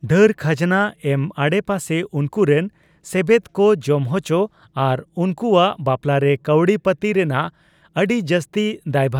ᱰᱷᱟᱹᱨ ᱠᱷᱟᱡᱚᱱᱟ ᱮᱢ ᱟᱲᱮᱯᱟᱥᱮ ᱩᱱᱠᱩᱨᱮᱱ ᱥᱮᱵᱮᱫ ᱠᱚ ᱡᱚᱢᱦᱚᱪᱚ ᱟᱨ ᱩᱱᱠᱩᱭᱟᱜ ᱵᱟᱯᱞᱟ ᱨᱮ ᱠᱟᱣᱰᱤ ᱯᱟᱛᱤ ᱨᱮᱱᱟᱜ ᱟᱰᱤ ᱡᱟᱥᱛᱤ ᱫᱟᱭᱵᱷᱟᱨ